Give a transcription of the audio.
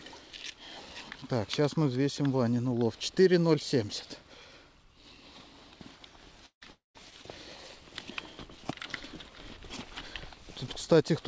Так, сейчас мы взвесим Ванин улов. 4,070. Тут, кстати,